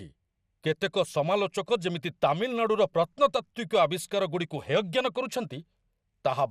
କେତେକ ସମାଲୋଚକ ଯେମିତି ତାମିଲନାଡ଼ୁର ପ୍ରତ୍ନତାତ୍ତ୍ୱିକ ଆବିଷ୍କାରଗୁଡ଼ିକୁ ହେୟଜ୍ଞାନ କରୁଛନ୍ତି, ତାହା